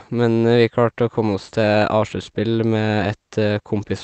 Men vi klarte å komme oss til A-sluttspill med et kompislag.